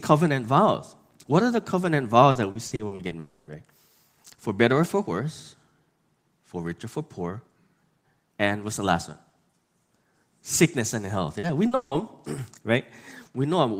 covenant vows. What are the covenant vows that we say when we get right? For better or for worse, for rich or for poor, and what's the last one? Sickness and health. Yeah, we know them, right? We know them.